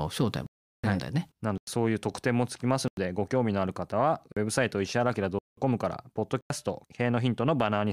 招待もれるんだよね、はい、なのそういう特典もつきますでご興味のある方はウェブサイト石原明 .com からポッドャスト経営のヒントのバナーに